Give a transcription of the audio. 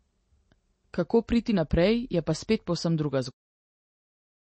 Kako priti naprej je pa spet povsem druga zgodba.